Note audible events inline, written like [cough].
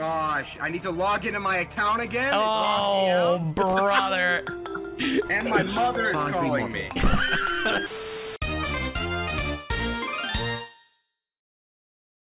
gosh. I need to log into my account again. Oh, brother. and my mother is calling me. [laughs]